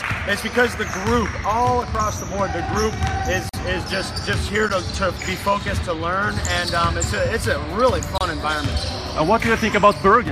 it's because the group all across the board, the group is is just just here to, to be focused to learn, and um, it's a it's a really fun environment. And uh, what do you think about Bergen?